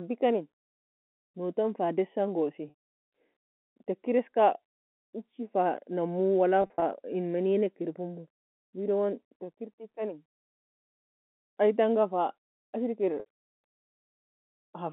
ngbahi kani noe tan fa dessie yan gossie. Taker eska echry fa namou wala fa en menink erbaire mou wida go teker teage kani eyi tanga fa ashrikir